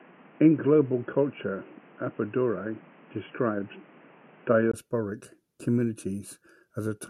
In "Global Culture", Appadurai describes diasporic communities as a